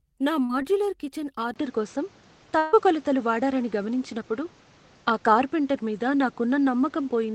నా modular kitchen order కోసం తప్పు కొలతలు వాడారని గమనించినప్పుడు ఆ కార్పెంటర్ మీద నాకున్న నమ్మకం పోయింది.